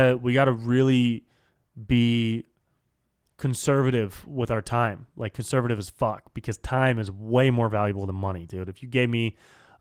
we gotta really be conservative with our time, like conservative as fuck, because time is way more valuable than money, dude. If you gave me